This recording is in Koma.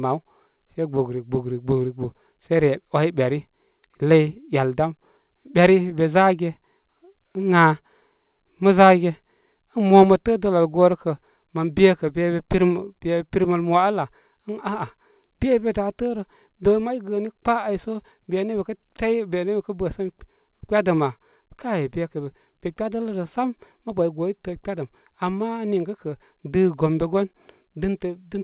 maw sə gbugri, gbugri gbu sə re 'wai beri ləy 'yal dam beri be za ge ən gha mə za ge ən mo mə təə dəl al go rə kə mon be kə be be pirmal be be pirmal mo ala ən a'a be be da tə'ə' rə be may gəəni kpaa ai sə benə' be kə' tey, benə be bə səm kpyə dəm a kai be kə be kpyadələ rə sam mabu ai go i təə kpyedəm ama niŋkə kə dɨ gombe gon dɨntə, dɨntə